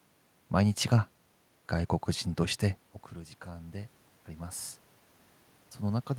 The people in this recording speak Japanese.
毎日が外国人として送る時間であります。その中